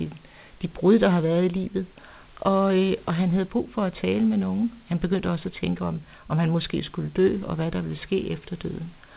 sin, de brud, der har været i livet. Og, øh, og han havde brug for at tale med nogen. Han begyndte også at tænke om, om han måske skulle dø, og hvad der ville ske efter døden.